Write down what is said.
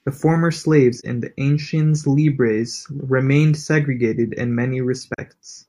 the former slaves and the anciens libres remained segregated in many respects.